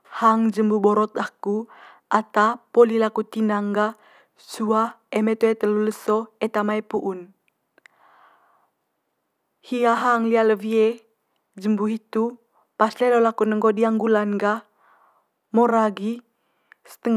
hang jembu borot daku ata poli laku tinang gah sua eme toe telu leso eta mai pu'un. Hia hang lia le wie jembu hitu, pas lelo laku ne nggo diang gula'n gah mora gi setenga'n